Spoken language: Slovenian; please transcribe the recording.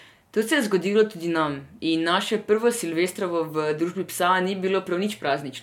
To se je zgodilo tudi nam, in naše prvo silvestrovo v družbi psa ni bilo prav nič praznično.